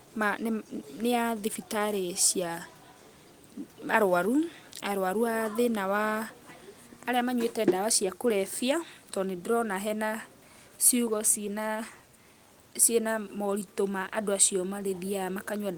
a thibitarĩ cia arũaru.Arũaru arĩa manyuĩte ndawa cia kũrebia, tondũ nĩndĩrona hena ciugo ciĩ na moritũ ma andũ acio magĩthiaga makanyua